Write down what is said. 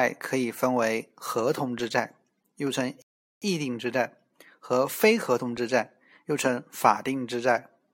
可以分为合同之债，又称意定之债，和非合同之债，又称法定之债。